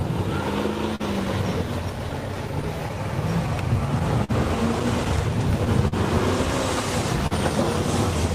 go.